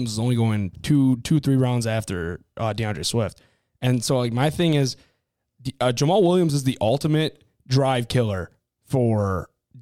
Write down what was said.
is only going two, two, three rounds after uh, D'Andre Swift, and so like my thing is, uh, Jamaal Williams is the ultimate drive killer for